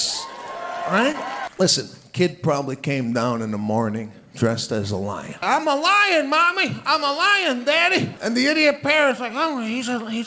right? Listen, Kid probably came down in the morning dressed as a lion. I'm a lion, mommy. I'm a lion, daddy. And the idiot parent's like, oh, he's a, he's